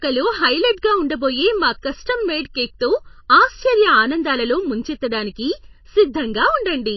హైలైట్గా ఉండబోయే మా కస్టమ్ మేడ్ కేక్తో ఆశ్చర్య ఆనందాలలో ముంచెత్తడానికి సిద్ధంగా ఉండండి